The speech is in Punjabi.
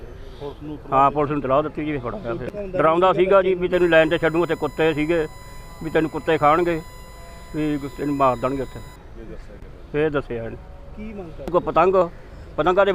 ਹਾਂ ਪੁਲਿਸ ਨੂੰ ਤਲਾਹ ਦਿੱਤੀ ਜੀ ਫੜਾ ਗਿਆ ਫਿਰ ਡਰਾਉਂਦਾ ਸੀਗਾ ਜੀ ਵੀ ਤੈਨੂੰ ਲਾਈਨ ਤੇ ਛੱਡੂ ਉੱਥੇ ਕੁੱਤੇ ਸੀਗੇ ਵੀ ਤੈਨੂੰ ਕੁੱਤੇ ਖਾਣਗੇ ਵੀ ਤੈਨੂੰ ਮਾਰ ਦੇਣਗੇ ਉੱਥੇ ਫਿਰ ਦੱਸਿਆ ਇਹਨੇ ਕੀ ਮੰਗਦਾ ਕੋ ਪਤੰਗ ਪਤੰਗਾਂ ਦੇ